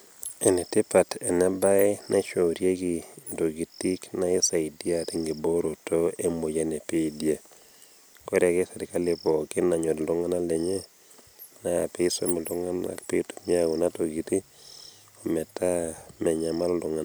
enetipate ena bae naishoorieki intokitin naisadia tenkibooroto emoyian ebiitia. ore ake sirkali pookin nayor iltungana lenye naa pee isum iltunganak pee eitumia kuna tokitin metaa menyamal iltungana